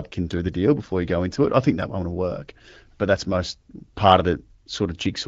can do the deal before you go into it. I think that one will work, but that's most part of the sort of jigsaw